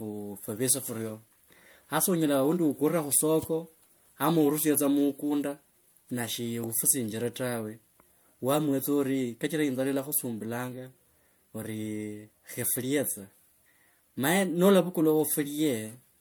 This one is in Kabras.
fuvisi sasa onyela aundi okulire khusaka ama urusie tsa mukunda nashi ufusinjire tawe waamue tsa ori kachira inzala ilakhusumbulanga orii khefulie tsa. Maye lwa olavukula ofulie